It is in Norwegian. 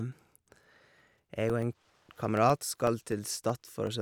jeg og en kamerat skal til Stadt for å